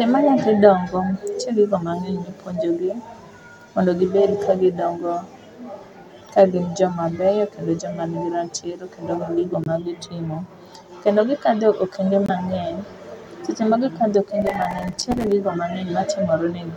ma nyath dongo ,nitiere gigo mang'eny mipuonjogi mondo gibed kagidongo ka gin joma beyo kendo joma nigi ratiro kendo gigo magitimo. Kendo gikadho okenge mang'eny. Seche magikadho okenge mang'eny, nitiere gigo mang'eny matimore negi